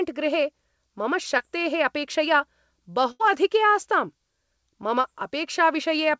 मम शक्तेः अपेक्षया बहु अधिके आस्ताम्, मम अपेक्षाविषये